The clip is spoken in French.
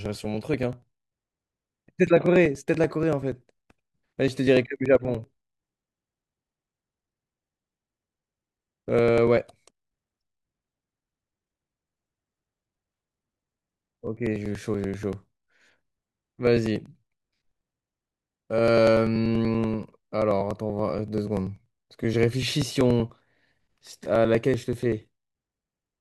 je reste sur mon truc, hein. C'est Peut-être la Corée, c'est peut-être la Corée en fait. Allez, je te dirais que le Japon. Euh, ouais. Ok, je suis chaud, je suis chaud. Vas-y. Euh, Alors, attends, on va- euh, deux secondes. Parce que je réfléchis si on... si- à laquelle je te fais.